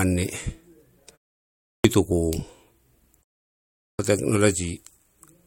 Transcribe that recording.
manni tuitukung technology